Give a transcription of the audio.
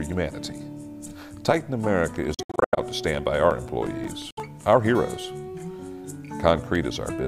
Humanity. Titan America is proud to stand by our employees, our heroes. Concrete is our